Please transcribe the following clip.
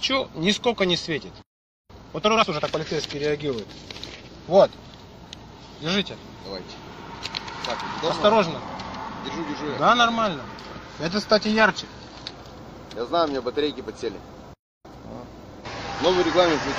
свечу, нисколько не светит. Вот второй раз уже так полицейский реагирует. Вот. Держите. Давайте. Так, Осторожно. Держу, держу. Я. Да, нормально. Это, кстати, ярче. Я знаю, у меня батарейки подсели. Новый регламент вы